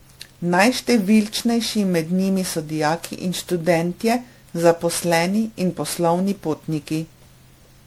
Najštevilčnejši med njimi so dijaki in študentje, zaposleni in poslovni potniki.